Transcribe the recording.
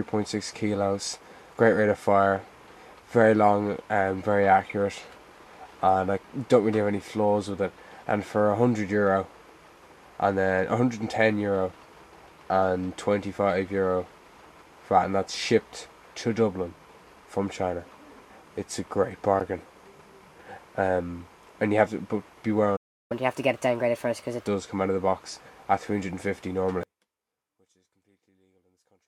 3.6 kilos, great rate of fire, very long and um, very accurate and I don't really have any flaws with it. And for a hundred euro, and then 110 euro, and 25 euro for that, and that's shipped to Dublin from China. It's a great bargain. Um, and you have to but be warned, you have to get it downgraded first because it does come out of the box at 350 normally, which is completely legal in this country.